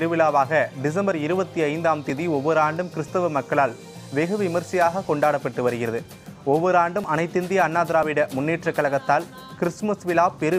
பெருவிழாவாக December இருபத்தி ஐந்தாம் தேதி ஒவ்வொரு ஆண்டும் கிறிஸ்தவ மக்களால் வெகு விமர்சையாக கொண்டாடப்பட்டு வருகிறது ஒவ்வொரு ஆண்டும் அனைத்திந்திய அண்ணா திராவிட முன்னேற்றக் கழகத்தால் கிறிஸ்துமஸ் விழா